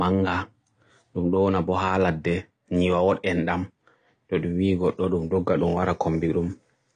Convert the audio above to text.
ɗiɗi e suti woyla, ɗiɗi bo e suti Fombina, ngam